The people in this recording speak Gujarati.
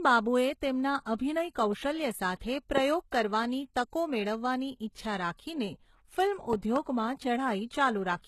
બાબુએ તેમના અભિનય કૌશલ્ય સાથે પ્રયોગ કરવાની તકો મેળવવાની ઇચ્છા રાખીને ફિલ્મ ઉદ્યોગમાં ચઢાઈ ચાલુ રાખી